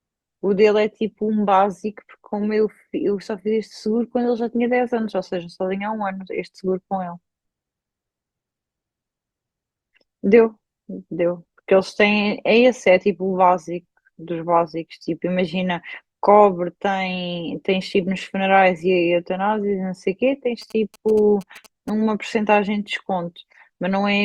O dele é tipo um básico, porque como eu, fi- eu só fiz este seguro quando ele já tinha 10 anos, ou seja, só tinha há um ano este seguro com ele. Deu, deu. Porque eles têm, é esse, é tipo o básico dos básicos. Tipo, imagina, cobre tem, tens tipo nos funerais e eutanásias, e não sei o quê, tens tipo uma porcentagem de desconto, mas não é